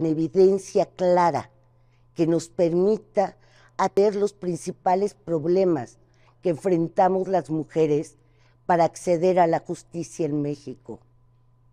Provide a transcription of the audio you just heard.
evidencia clara que nos permita atender los principales problemas que enfrentamos las mujeres para acceder a la justicia en México.